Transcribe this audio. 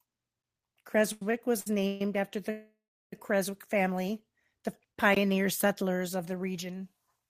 Creswick was named after the Creswick family, the pioneer settlers of the region.